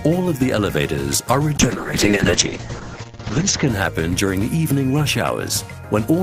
all of the elevators are regenerating energy. This can happen during the evening rush hours, when all